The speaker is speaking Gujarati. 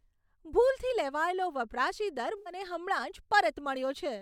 ભૂલથી લેવાયેલો વપરાશી દર મને હમણાં જ પરત મળ્યો છે.